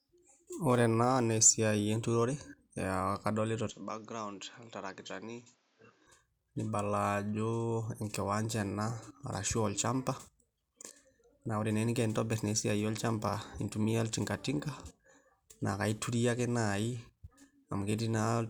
Ore ena naa esiai enturore, kadolita te background iltarakitani nibala ajo enkiwanja ena arashu aa olchamba naa ore naa eninko tenintobirr naa esiai olchamba intumia oltingatinga naa akaiturie ake naai amu ketii naa